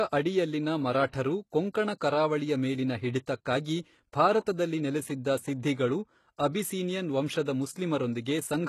ಅಡಿಯಲ್ಲಿನ ಮರಾಠರು ಕೊಂಕಣ ಕರಾವಳಿಯ ಮೇಲಿನ ಹಿಡಿತಕ್ಕಾಗಿ, ಭಾರತದಲ್ಲಿ ನೆಲೆಸಿದ್ದ ಸಿದ್ಧಿಗಳು, ಅಬಿಸಿನಿಯನ್ ವಂಶದ ಮುಸ್ಲಿಮರೊಂದಿಗೆ